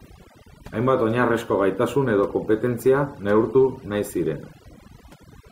Hainbat oinarrizko gaitasun edo konpetentzia neurtu nahi ziren.